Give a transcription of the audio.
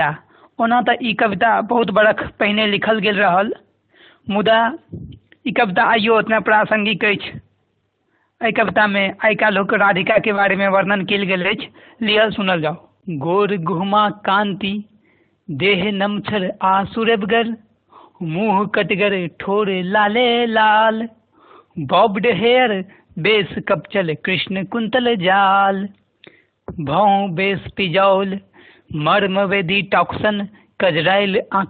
ओना तो कविता बहुत बरख पहने लिखल गेल रहल मुदा ई कविता आइयो प्रासंगिक प्रासङ्गिक अछि एहि कवितामे राधिका के बारे में वर्णन कल गेल लिहल सुनल जाओ गोर घुमा कान्ति देह नमछर आ सुरबगर मुँह कटगर ठोर लाले लाल बॉब्ड हेयर बेस कपचल कृष्ण कुंतल जाल भौ बेस पिजौल मर्म वेदी टॉक्सन कजराइल